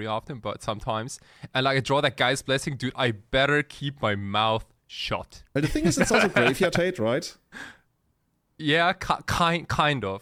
often, but sometimes, and like I draw that Gaea's blessing, dude, I better keep my mouth shut. And the thing is, it's also graveyard hate, right? Yeah, kind kind of,